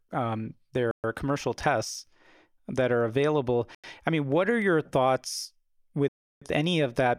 um, there are commercial tests that are available. I mean, what are your thoughts with any of that?